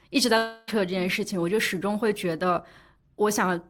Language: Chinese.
一直在彻这件事情，我就始终会觉得，我想